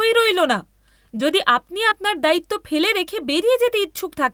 রইল না, যদি আপনি আপনার দায়িত্ব ফেলে রেখে বেরিয়ে যেতে ইচ্ছুক